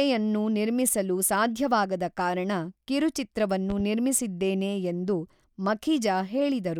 ನಿರ್ಮಿಸಲು ಸಾಧ್ಯವಾಗದ ಕಾರಣ ಕಿರುಚಿತ್ರವನ್ನು ನಿರ್ಮಿಸಿದ್ದೇನೆ ಎಂದು ಮಖಿಜಾ ಹೇಳಿದರು.